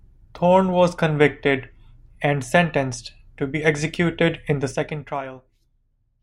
Thorne was convicted and sentenced to be executed in the second trial.